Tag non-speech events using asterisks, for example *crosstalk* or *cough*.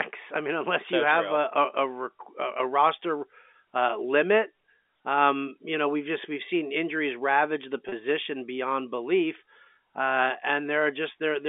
backs. *laughs* I mean, unless you That's have a, a a, a roster uh, limit. Um, you know, we've just we've seen injuries ravage the position beyond belief, uh, and there are just there